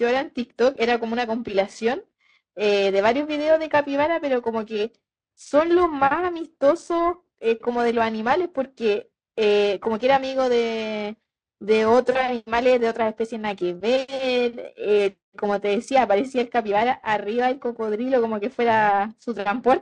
ahora en TikTok era como una compilación eh, de varios videos de capibara, pero como que son los más amistosos eh, como de los animales, porque eh, como que era amigo de, de otros animales, de otras especies nada que ver, eh, como te decía, aparecía el capibara arriba del cocodrilo, como que fuera su transporte.